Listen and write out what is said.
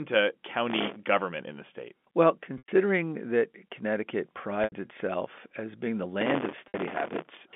to county government in the state? Well, considering that Connecticut prides itself as being the land of steady habits,